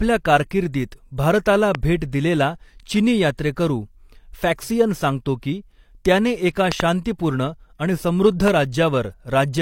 कारकिर्दीत भारताला भेट दिलेला चिनी यात्रेकरू फॅक्सियन सांगतो की, त्याने एका शांतीपूर्ण आणि समृद्ध राज्यावर राज्य